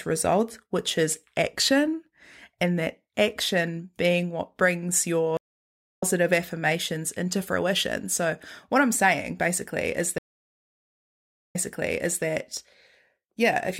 results, which is action, and that action being what brings your positive affirmations into fruition. So, what I'm saying basically is that, yeah, if